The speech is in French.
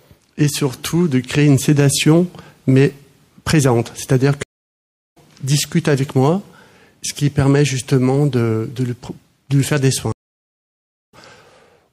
et surtout de créer une sédation, mais présente. C'est-à-dire que discute avec moi, ce qui permet justement de lui faire des soins.